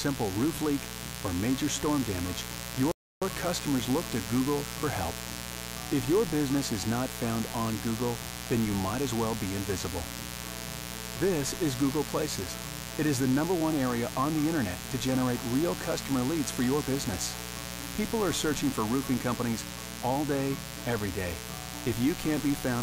simple roof leak or major storm damage, your customers look to Google for help. If your business is not found on Google, then you might as well be invisible. This is Google Places. It is the number one area on the internet to generate real customer leads for your business. People are searching for roofing companies all day, every day. If you can't be found